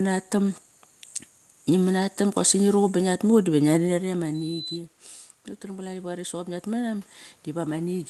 manatam, ngi manatam qosi ngi ruqum ba ngiat muqun dive ngiat nari ama nigi. va qari soqop ngiat manam, diva ma nigi